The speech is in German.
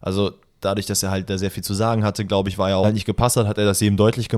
also dadurch, dass er halt da sehr viel zu sagen hatte, glaube ich, war er auch halt nicht gepasst hat, hat er das jedem deutlich